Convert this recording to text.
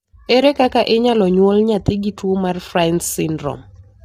Ere kaka inyalo nyuol nyathi gi tuwo mar Fryns syndrome?